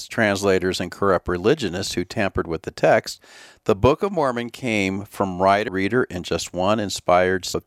translators, and corrupt religionists who tampered with the text, the Book of Mormon came from writer reader in just one inspired step of